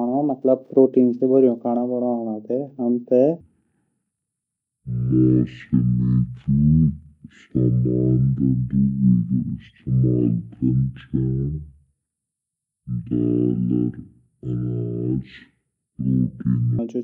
खाणू मतलब प्रोटीन से भरपूर खाणू बणादन त हमथै मोसमी जू खाणू हूदू वेथे इस्तेमाल कन चैंद दाल अनाज बहुत